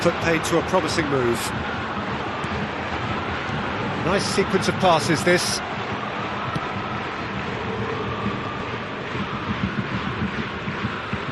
put paid to a promising move. Nice sequence of passes, this.